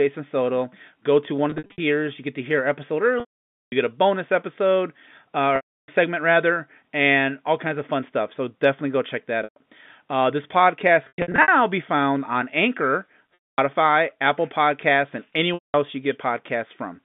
Jason Soto. Go to one of the tiers. You get to hear episode early. get a bonus episode uh, or segment rather, and all kinds of fun stuff. So definitely go check that out. Uh, this podcast can now be found on Anchor, Spotify, Apple Podcasts, and anywhere else you get podcasts from.